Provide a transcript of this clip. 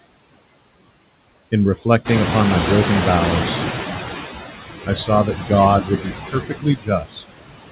In reflecting upon my broken vows, I saw that God would be perfectly just